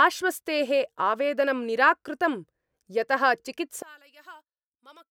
आश्वस्तेः आवेदनं निराकृतं, यतः चिकित्सालयः मम